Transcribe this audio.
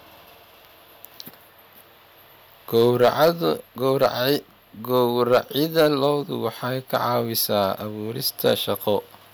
Gowracidda lo'du waxay ka caawisaa abuurista shaqo.